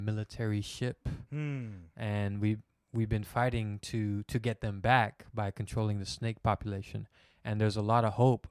military ship. Hmm. And we we've been fighting to to get them back by controlling the snake population. And there's a lot of hope